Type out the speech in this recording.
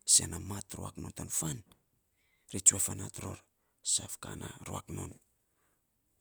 a mat ruak non fan, ri tsue fanat ror tan saf ka ruak non